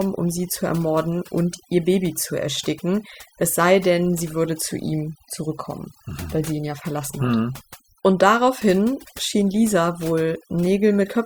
um sie zu ermorden und ihr Baby zu ersticken. Es sei denn, sie würde zu ihm zurückkommen, mhm. weil sie ihn ja verlassen hat. Mhm. Und daraufhin schien Lisa wohl Nägel mit Köpfen